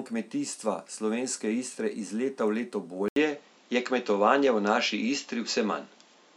kmetijstva Slovenske Istre iz leta v leto bolje, je kmetovanja v naši Istri vse manj.